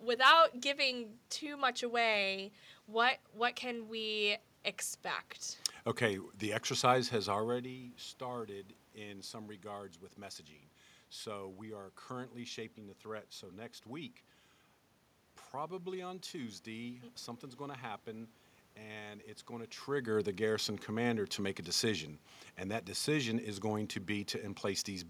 without giving too much away, what what can we expect? Okay, the exercise has already started in some regards with messaging. So we are currently shaping the threat. So next week, probably on Tuesday, something's going to happen and it's going to trigger the garrison commander to make a decision. And that decision is going to be to emplace place these